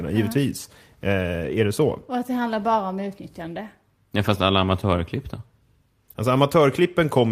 givetvis. Eh, är det så? Och att det handlar bara om utnyttjande. Ja, fast alla amatörklipp då? Alltså amatörklippen kommer